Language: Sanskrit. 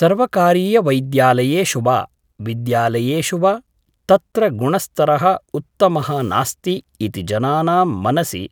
सर्वकारीयवैद्यालयेषु वा विद्यालयेषु वा तत्र गुणस्तरः उत्तमः नास्ति इति जनानां मनसि